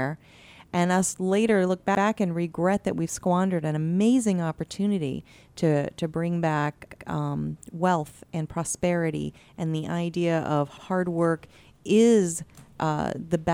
And us later look back and regret that we've squandered an amazing opportunity to, to bring back um, wealth and prosperity. And the idea of hard work is uh, the